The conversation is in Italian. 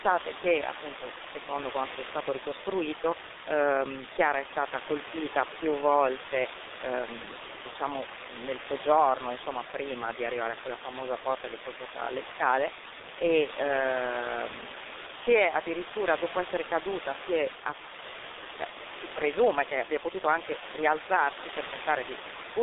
pensate che appunto secondo quanto è stato ricostruito, ehm, Chiara è stata colpita più volte ehm, diciamo nel soggiorno, insomma, prima di arrivare a quella famosa porta che poi portava alle scale e ehm, si è addirittura dopo essere caduta si è a- cioè, si presume che abbia potuto anche rialzarsi per tentare di